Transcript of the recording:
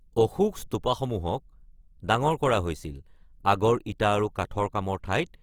অশোক স্তুপা সমূহক ডাঙৰ কৰা হৈছিল, আগৰ ইটা আৰু কাঠৰ কামৰ ঠাইত